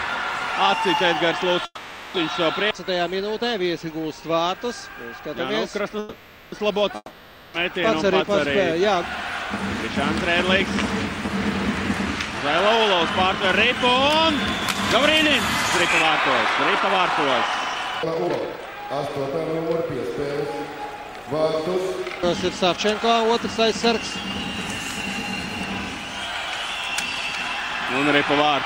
Atcīts Edgars Lūsiņš savu prieku. 10. minūtē viesi gūst vārtus. Skatāmies. Jā, nu, Krasnas Labotsos metienu pats un pats arī. Pats, jā. Krišāns Rēdlīgs. Zēlaulovs pārtver ripu un Gavrīnins ripa vārtos. Ripa vārtos. Zēlaulovs. 8. numur piespēles Vārtus. Tas ir Savčenko, otrs aizsargs. Un Ripa vārtos,